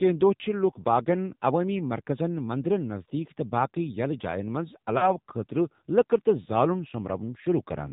کینٛہہ دۄہ چھِ لُکھ باغن، عوٲمی مرکَزن، منٛدرن نزدیٖک تہٕ باقٕے یَلہٕ جاین منٛز اَلاو خٲطرٕ لٔکٕر تہٕ زالٗن سوٚمراوُن شُروٗع کَران۔